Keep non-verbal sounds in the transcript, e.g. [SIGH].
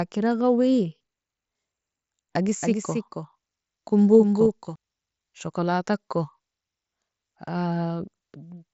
zakira gawie agiseko, komboko, shokalatako, [HESITATION]